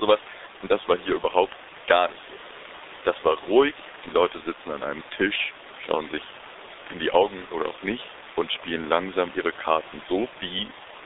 sowas. Und das war hier überhaupt gar nicht so. Das war ruhig, die Leute sitzen an einem Tisch, schauen sich in die Augen oder auch nicht und spielen langsam ihre Karten so, wie